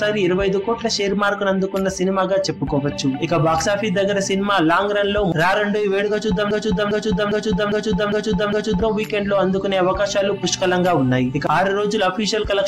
ఇరవై ఐదు కోట్ల షేర్ మార్క్ అందుకున్న సినిమాగా చెప్పుకోవచ్చు ఇక బాక్సాఫీస్ దగ్గర సినిమా లాంగ్ రన్ లో రెండు వేడుక చూద్దాం రెండో వీకెండ్ లో అందుకునే అవకాశాలు పుష్కలంగా ఉన్నాయి ఇక ఆరు రోజుల అఫీషియల్ కలెక్షన్